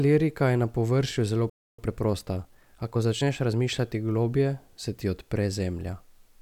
lirika je na površju zelo preprosta, a ko začneš razmišljati globlje, se ti odpre zemlja.